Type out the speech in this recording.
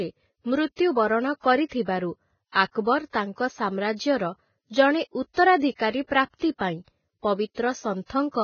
ମୃତ୍ୟୁବରଣ କରିଥିବାରୁ ଆକବର୍‌ ତାଙ୍କ ସାମ୍ରାଜ୍ୟର ଜଣେ ଉତ୍ତରାଧିକାରୀ ପ୍ରାପ୍ତି ପାଇଁ ପବିତ୍ର ସନ୍ଥଙ୍କ